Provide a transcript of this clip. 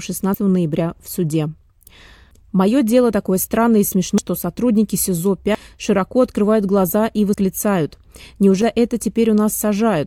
16 ноября в суде. Мое дело такое странное и смешное, что сотрудники СИЗО-5 широко открывают глаза и восклицают. Неужели за это теперь у нас сажают?